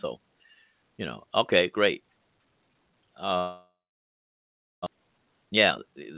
so you know okay great um yeah, uh,